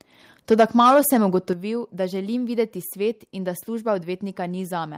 Toda kmalu sem ugotovil, da želim videti svet in da služba odvetnika ni zame.